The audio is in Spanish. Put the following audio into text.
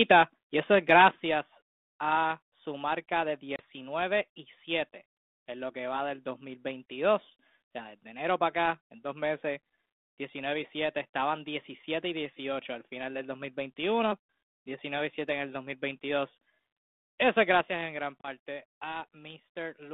ahorita. Y eso es gracias a su marca de 19 y 7 en lo que va del 2022. O sea, desde enero para acá, en dos meses, 19 y 7 estaban 17 y 18 al final del 2021, 19 y 7 en el 2022. Eso es gracias en gran parte a Mr.